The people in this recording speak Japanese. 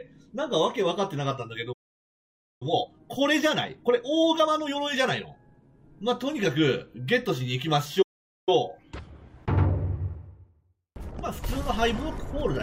なんかわけ分かってなかったんだけども、これじゃない。これ、大釜の鎧じゃないの。まあ、とにかく、ゲットしに行きましょう。まあ、普通のハイブロックホールだ